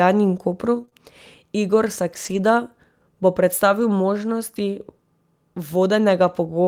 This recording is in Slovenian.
Ljubljani in Kopru Igor Saksida bo predstavil možnosti vodenega